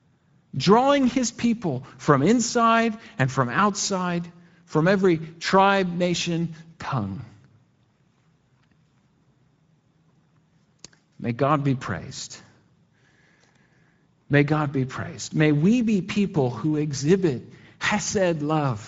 drawing his people from inside and from outside, from every tribe, nation, tongue. May God be praised. May God be praised. May we be people who exhibit Hesed love